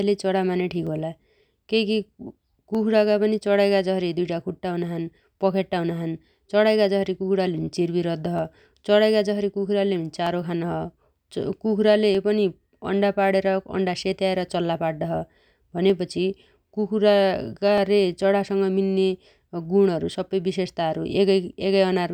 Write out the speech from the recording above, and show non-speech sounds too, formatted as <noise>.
लै चणाा मान्या ठिक होला । केइकी <hesitation> कुखुणाागा पनि चणाइगा जसरी दुइटा खुट्टा हुनाछन्, पखेटा हुनाछन् । चणाइगा जसरी कुखुणाले लै चिरबिर अद्दाछन्, चणााइगा जसरी कुकुराले नी चारो खानोछ । <hesitation> कुखुणाले पनी अण्डा पाणेर, अण्डा सेत्याएर चल्ला पाड्डोछ । भनेपछि कुखुरागा रे चणासँग मिल्ने गुणहरू सप्पै विशेषताहरू एगै-एगाइ अनारगा